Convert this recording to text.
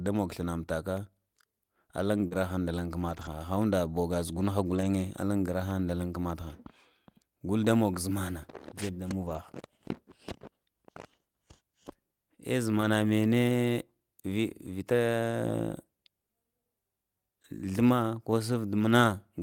da mun mtaka, ala graha nda alən graraha kman t han hoka zugun ha guten alan graha nda alun kmathan. gulda mog zmana jeb nda muvaha, e zmana mene vi vitaa thluma ko svde